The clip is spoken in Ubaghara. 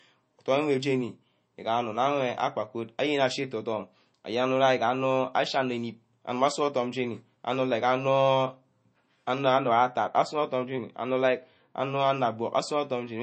jení ewe ígane onor nna akagoat ashí ethom aye nge onor ah challenge hip agube aguno orthom j́enî anor íngame onor anor anor attard asunor orthom j́ení anor anor agbork asunor orthom j́ení